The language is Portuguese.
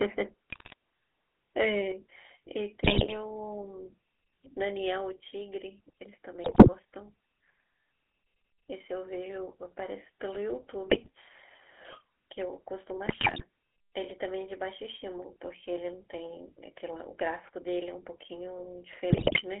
É, e tem o Daniel, o tigre, eles também gostam. Esse eu vejo, aparece pelo YouTube, que eu costumo achar. Ele também é de baixo estímulo, porque ele não tem aquela, o gráfico dele é um pouquinho diferente, né?